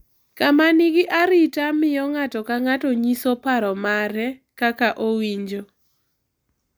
Kama nigi arita miyo ng’ato ka ng’ato nyiso paro mare, kaka owinjo,